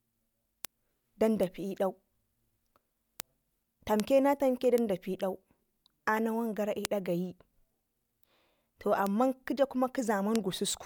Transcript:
dan dapi l'dlau tamke na tamke danda pidau anawangare idi gayi to amman gija kɘ- zaman gususku